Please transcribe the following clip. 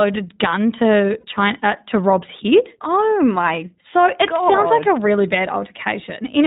unloaded gun to Chyna, uh, to Rob's head. Oh my! So it God. sounds like a really bad altercation.